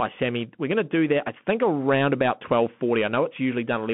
by Sammy. We're going to do that, I think, around about 12.40. I know it's usually done